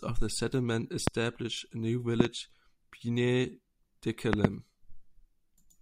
of the settlement established a new village, Bnei Dekalim.